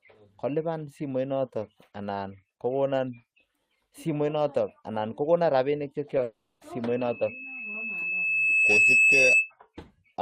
sikokonoi simoit notok ana ko